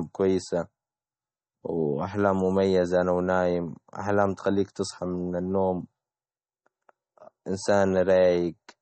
كويسة، وأحلام مميزة أنا ونايم، تخليك تصحى من النوم إنسان رايق،